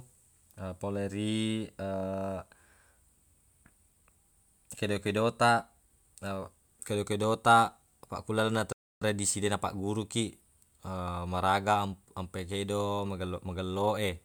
pole ri kedo-kedotaq na- kedo-kedotaq afaq ku lalenna tradiside napaggurukiq maraga am- ampe kedo magello- magelloe